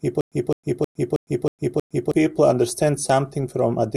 people understand something from a